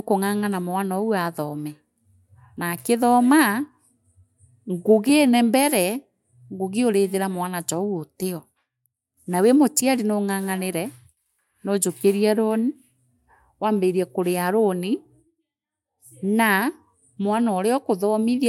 nukung’ang’ana mwarou aathome naakithoomaa ngugine mbere ngugi urithire mwanajou utiyo naa wii muchiari nuung’ang’anire nujukiru loan waambine kuria loan naa mwanaoria ukuthomitwa